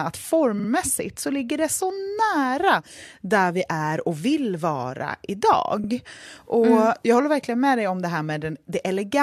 att att formmässigt så ligger det så nära där vi är och vill vara idag. Och mm. Jag håller verkligen med dig om det här med den, det